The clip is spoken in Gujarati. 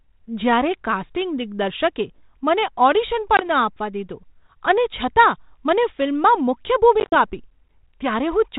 જ્યારે કાસ્ટિંગ દિગ્દર્શકે મને ઓડિશન પણ ન આપવા દીધું અને છતાં મને ફિલ્મમાં મુખ્ય ભૂમિકા આપી, ત્યારે હું